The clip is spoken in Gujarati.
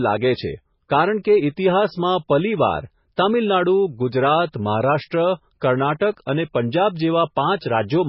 લાગે છે, કારણ કે ઇતિહાસમાં પલીવાર, તામિલનાડુ ગુજરાત, મહારાષ્ટ્ર, કર્ણાટક અને પંજાબ જેવા પાંચ રાજ્યોમાં,